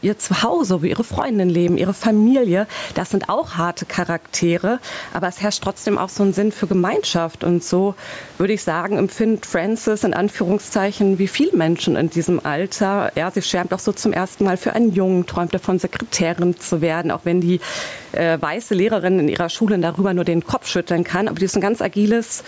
ihr Zuhause, wo ihre Freundinnen leben, ihre Familie. Das sind auch harte Charaktere, aber es herrscht trotzdem auch so ein Sinn für Gemeinschaft. Und so würde ich sagen, empfindet Francis in Anführungszeichen wie viele Menschen in diesem Alter. Ja, sie schwärmt auch so zum ersten Mal für einen Jungen, träumt davon, Sekretärin zu werden, auch wenn die äh, weiße Lehrerin in ihrer Schule darüber nur den Kopf schütteln kann. Aber die ist ein ganz agiles